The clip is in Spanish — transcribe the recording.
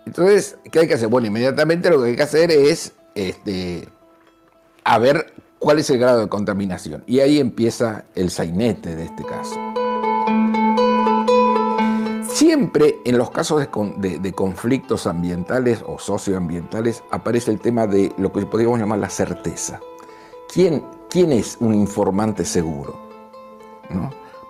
Entonces, ¿qué hay que hacer? Bueno, inmediatamente lo que hay que hacer es este, a ver cuál es el grado de contaminación. Y ahí empieza el sainete de este caso. Siempre en los casos de, conflictos ambientales o socioambientales aparece el tema de lo que podríamos llamar la certeza. quién es un informante seguro?